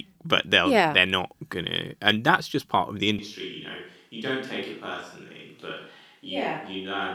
but they'll yeah. they're not gonna. And that's just part of the industry, you know. You don't take it personally, but you, yeah, you learn